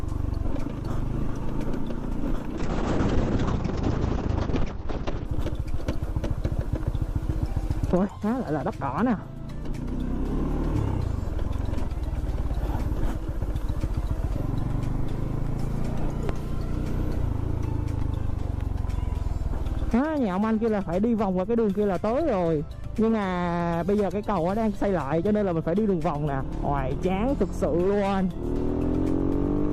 thôi, há lại là đất đỏ nè đó, nhà ông anh kia là phải đi vòng qua cái đường kia là tới rồi nhưng mà bây giờ cái cầu nó đang xây lại cho nên là mình phải đi đường vòng nè hoài chán thực sự luôn